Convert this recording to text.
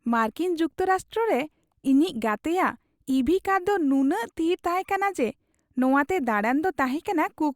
ᱢᱟᱨᱠᱤᱱ ᱡᱩᱠᱛᱚᱨᱟᱥᱴᱨᱚ ᱨᱮ ᱤᱧᱤᱡ ᱜᱟᱛᱮᱭᱟᱜ ᱤᱵᱷᱤ ᱠᱟᱨ ᱫᱚ ᱱᱩᱱᱟᱹᱜ ᱛᱷᱤᱨ ᱛᱟᱦᱮᱸ ᱠᱟᱱᱟ ᱡᱮ ᱱᱚᱶᱟᱛᱮ ᱫᱟᱲᱟᱱ ᱫᱚ ᱛᱟᱦᱮᱸ ᱠᱟᱱᱟ ᱠᱩᱠᱢᱩ